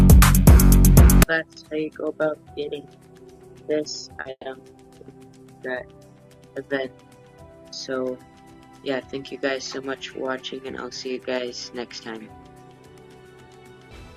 let's how you go about getting this item that event. So yeah, thank you guys so much for watching and I'll see you guys next time.